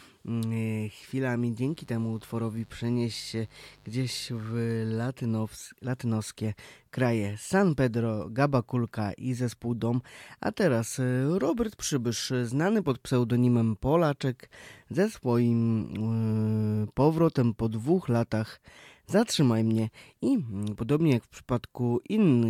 mm, e, chwilami dzięki temu utworowi przenieść się gdzieś w latynos latynoskie kraje San Pedro, Gabakulka i zespół Dom. A teraz Robert Przybysz, znany pod pseudonimem Polaczek, ze swoim powrotem po dwóch latach Zatrzymaj mnie. I mm, podobnie jak w przypadku innych